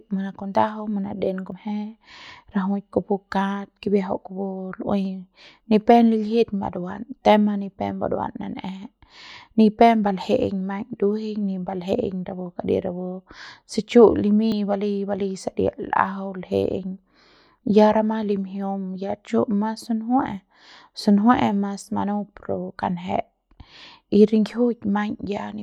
ma kundajau manaden ngumje rajuik kupu kat kibiajau kupu lu'ui ni pep liljit buruan tema ni pe buruan nan'eje ni pep bal'ejeiñ maiñ duejeiñ ni bal'ejeiñ rapu kari ke rapu se chu limiñ balei balei saria la'ajau l'ejeiñ ya rama limjium ya chu mas sunjue'e, sunjue'e mas manup rapu kanjeet y ringjiuk maiñ ya ni